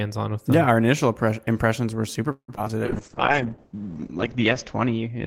hands on with them. Yeah, our initial impressions were super positive. I like the S20